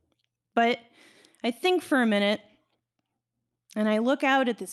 But I think for a minute, and I look out at this